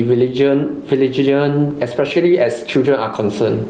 vigilant vigilant especially as children are concerned